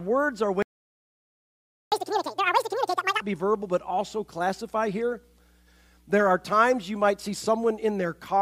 words are ways to communicate. There are ways to communicate that might not be verbal but also classify here. There are times you might see someone in their car